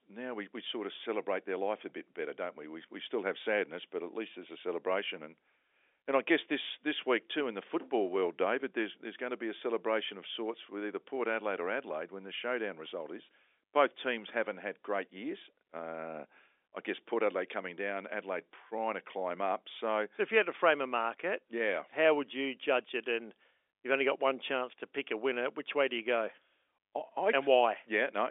now we, we sort of celebrate their life a bit better, don't we? we? We still have sadness, but at least there's a celebration. And and I guess this this week too in the football world, David, there's there's going to be a celebration of sorts with either Port Adelaide or Adelaide when the showdown result is. Both teams haven't had great years. Uh, I guess Port Adelaide coming down, Adelaide trying to climb up. So, so if you had to frame a market, yeah, how would you judge it? And you've only got one chance to pick a winner. Which way do you go? I, I, and why? Yeah, no,